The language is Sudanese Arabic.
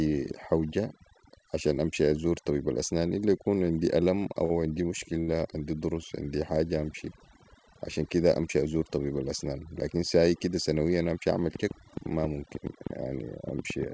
حوجه عشان امشي ازور طبيب الاسنان الا يكون عندي الم او عندي مشكلة عندي ضرس عندي حاجه امشي عشان كده امشي ازور طبيب الاسنان لكن ساي كده سنويا امشي أعمل جك ما ممكن امشي ازور